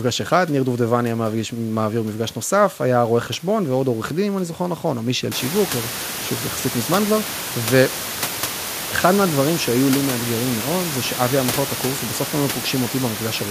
מפגש אחד, ניר דובדבן היה מעביר, מעביר מפגש נוסף, היה רואה חשבון ועוד עורך דין, אם אני זוכר נכון, או מישל שיווק, כבר, שוב, זה יחסית מזמן כבר, ואחד מהדברים שהיו לי מאתגרים מאוד, זה שאבי היה מוכר את הקורס, ובסוף הם היו פוגשים אותי במפגש